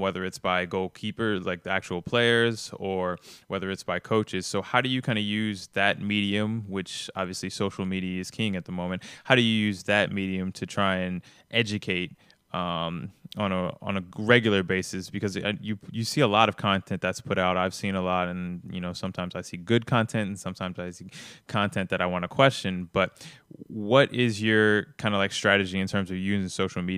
whether it's by goalkeepers like the actual players or whether it's by coaches. So how do you kind of use that medium, which obviously social media is king at the moment? How do you use that medium to try and educate? um, on a on a regular basis because it, uh, you you see a lot of content that's put out. I've seen a lot, and you know sometimes I see good content, and sometimes I see content that I want to question. But what is your kind of like strategy in terms of using social media